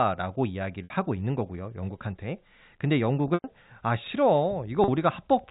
라고 이야기를 하고 있는 거고요. 영국한테. 근데 영국은 아, 싫어. 이거 우리가 합법적으로